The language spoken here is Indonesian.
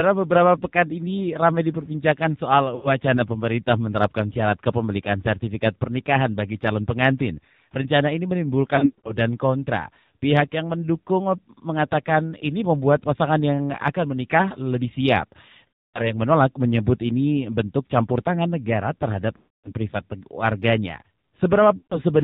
beberapa pekan ini ramai diperbincangkan soal wacana pemerintah menerapkan syarat kepemilikan sertifikat pernikahan bagi calon pengantin. Rencana ini menimbulkan pro dan kontra. Pihak yang mendukung mengatakan ini membuat pasangan yang akan menikah lebih siap. yang menolak menyebut ini bentuk campur tangan negara terhadap privat warganya. Seberapa sebenarnya